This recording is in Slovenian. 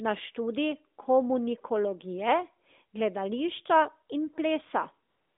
na študij komunikologije, gledališča in plesa.